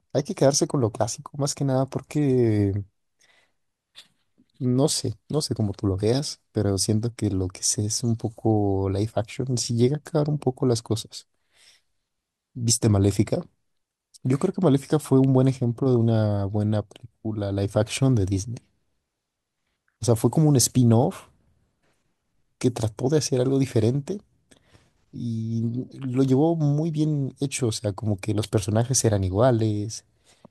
Hay que quedarse con lo clásico, más que nada porque no sé, no sé cómo tú lo veas, pero siento que lo que sé es un poco live action, si llega a cagar un poco las cosas. ¿Viste Maléfica? Yo creo que Maléfica fue un buen ejemplo de una buena película live action de Disney. O sea, fue como un spin-off que trató de hacer algo diferente y lo llevó muy bien hecho, o sea, como que los personajes eran iguales,